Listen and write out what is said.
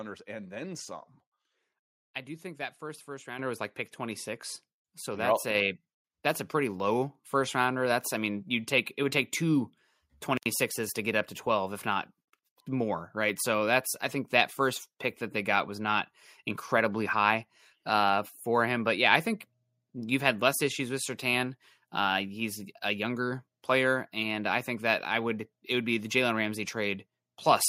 rounders and then some. I do think that first first rounder was like pick 26. So that's a that's a pretty low first rounder. That's I mean, you'd take it would take two 26s to get up to 12 if not more, right? So that's I think that first pick that they got was not incredibly high uh for him, but yeah, I think you've had less issues with Surtain. Uh he's a younger player and I think that I would it would be the Jalen Ramsey trade plus